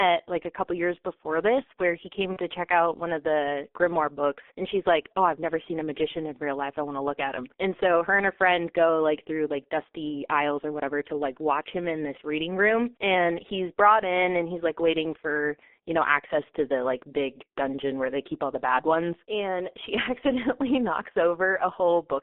met like a couple years before this, where he came to check out one of the grimoire books, and she's like, "Oh, I've never seen a magician in real life. I want to look at him." And so her and her friend go like through like dusty aisles or whatever to like watch him in this reading room, and he's brought in and he's like waiting for you know access to the like big dungeon where they keep all the bad ones, and she accidentally knocks over a whole